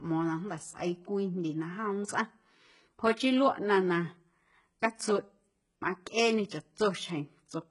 maꞌmo̱o̱ⁿ na jnda̱ sꞌeii cwii jndye na jom nntsꞌaⁿ joꞌ chii luaꞌ ꞌnaⁿ na catsueꞌ mꞌaⁿcꞌeeñe chaꞌtso xjeⁿ